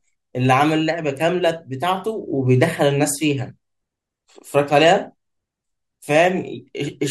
اللي عمل لعبة كاملة بتاعته وبيدخل الناس فيها اتفرجت عليها؟ فاهم